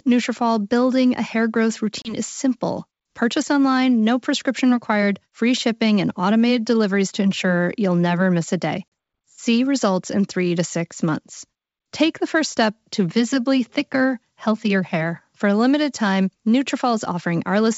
Nutrafol, building a hair growth routine is simple. Purchase online, no prescription required, free shipping, and automated deliveries to ensure you'll never miss a day. See results in three to six months. Take the first step to visibly thicker, healthier hair. For a limited time, Nutrafol is offering our